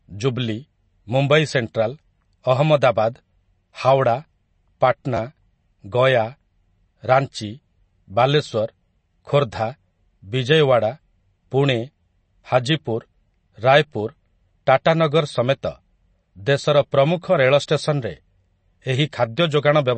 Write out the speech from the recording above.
jubilee, Mumbai central, Ahmedabad, Howrah, Patna, Gaya, Ranchi, Baleshwar, Khordha, Vijayawada, Pune, Hajipur, Raipur, Tatanagar ସମେତ ଦେଶର ପ୍ରମୁଖ ରେଳଷ୍ଟେସନରେ ଏହି ଖାଦ୍ୟ ଯୋଗାଣ